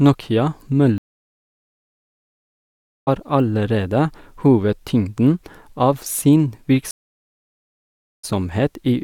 Nokia, har allerede hovedtyngden av sin virksomhet i